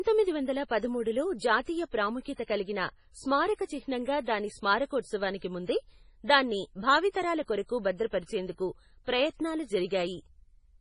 పంతొమ్మిది వందల పదమూడులో జాతీయ ప్రాముఖ్యత కలిగిన స్మారక చిహ్నంగా దాని స్మారకోత్సవానికి ముందే, దాన్ని భావితరాల కొరకు భద్రపరిచేందుకు ప్రయత్నాలు జరిగాయి.